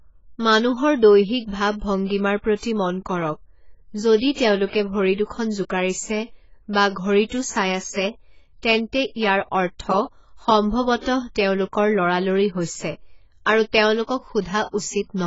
মানুহৰ দৈহিক ভাৱ-ভংগীমাৰ প্ৰতি মন কৰক যদি তেওঁলোকে ভৰি দুখন জোকাৰিছে বা ঘড়ীটো চাই আছে, তেন্তে ইয়াৰ অৰ্থ সম্ভৱতঃ তেওঁলোকৰ লৰালৰি হৈছে আৰু তেওঁলোকক সোধা উচিত